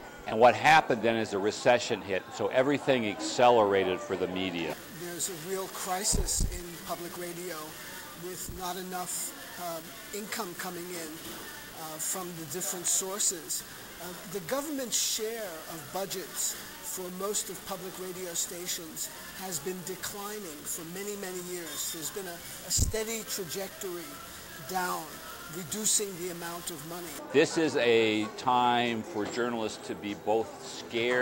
And what happened then is a recession hit, so everything accelerated for the media. There's a real crisis in public radio with not enough um, income coming in uh, from the different sources. Uh, the government's share of budgets for most of public radio stations has been declining for many, many years. There's been a, a steady trajectory down reducing the amount of money. This is a time for journalists to be both scared